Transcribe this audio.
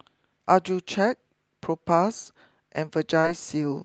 Accucheck Propass and Vagisil